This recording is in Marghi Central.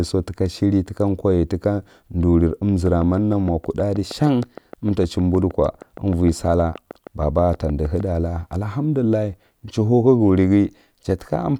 tika sheri tikoye ɗuriy umzutamanna mo kuɗɗaɗi shaan umta chumbo ɗiko umvoiy baba a tadihedi ala a, allahamdullah hauhughi ghawrighi ja tika